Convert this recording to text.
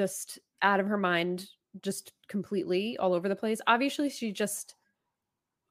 just out of her mind just completely all over the place. Obviously, she just